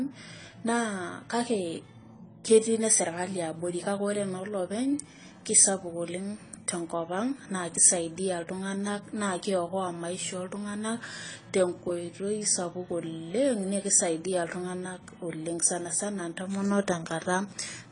naa kake ketii ine serikali abori kake ore noo loopeny keisapuk oleng tenkop ang naa keisiadia iltunganak naa keiokoa maisha ooltunganak tenkoitoi sapuk oleng naa keisaidia iltunganak oleng sana sana intomonok tenkata